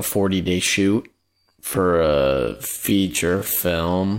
40 day shoot for a feature film.